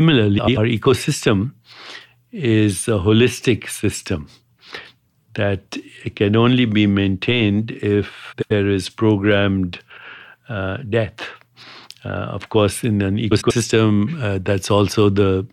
Similarly, our ecosystem is a holistic system that can only be maintained if there is programmed uh, death. Uh, of course, in an ecosystem, uh, that's also the